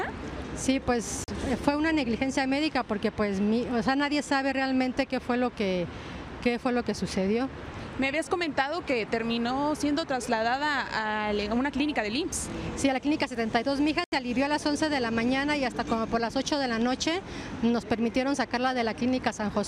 Sí, pues fue una negligencia médica porque pues mi, o sea, nadie sabe realmente qué fue lo que, qué fue lo que sucedió. Me habías comentado que terminó siendo trasladada a una clínica del IMSS. Sí, a la clínica 72. Mi hija se alivió a las 11 de la mañana y hasta como por las 8 de la noche nos permitieron sacarla de la clínica San José